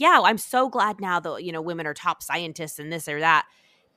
yeah i'm so glad now that you know women are top scientists and this or that